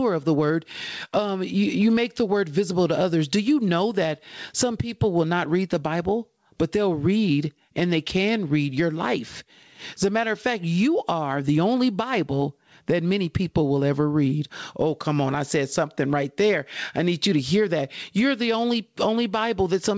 of the word um, you, you make the word visible to others do you know that some people will not read the bible but they'll read and they can read your life as a matter of fact you are the only bible that many people will ever read oh come on i said something right there i need you to hear that you're the only only bible that some